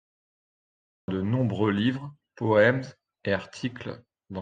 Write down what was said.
de nombreux livres, poèmes et articles dans